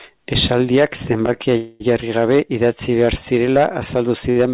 Esaldiak zenbakia jarri gabe idatzi behar zirela azaldu zidan